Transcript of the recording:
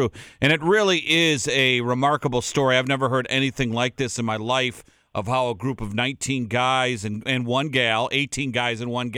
And it really is a remarkable story. I've never heard anything like this in my life of how a group of 19 guys and, and one gal, 18 guys and one